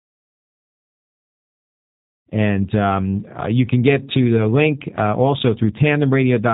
together. I know some of us will be there for sure, and um, uh, you can get to the link uh, also through tandemradio.com.